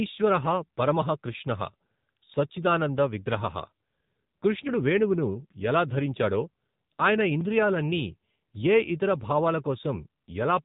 ఈశ్వరః పరమః కృష్ణః సచ్చిదానంద విగ్రహః, కృష్ణుడు వేణువును ఎలా ధరించాడో, ఆయన ఇంద్రియాలన్నీ ఏ ఇతర భావాల కోసం ఎలా